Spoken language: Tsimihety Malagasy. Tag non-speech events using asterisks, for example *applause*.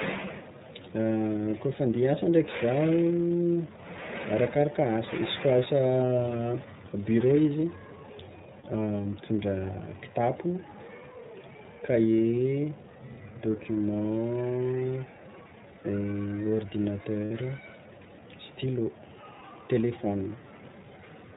*hesitation* Kôfa ande hiasa ndraiky zah, arakaraka asa, izy koa asa burô izy mitondra kitapo, kahie, document, ny ordinateur, stylo, telefôna.